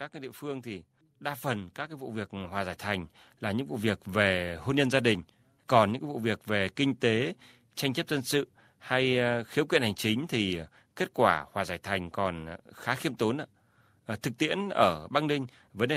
các cái địa phương thì đa phần các cái vụ việc hòa giải thành là những vụ việc về hôn nhân gia đình, còn những vụ việc về kinh tế, tranh chấp dân sự hay ờ, khiếu kiện hành chính thì kết quả hòa giải thành còn khá khiêm tốn ạ. Ờ, thực tiễn ở Bắc Ninh vấn đề